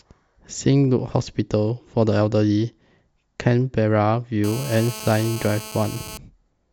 Saint Luke's Hospital For The Elderly Canberra View and Science Drive one